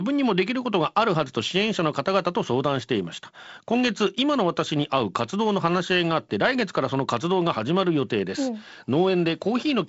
分にもできることがあるはずと支援者の方々と相談していました今月今の私に合う活動の話し合いがあって来月からその活動が始まる予定です、うん、農園でコーヒーの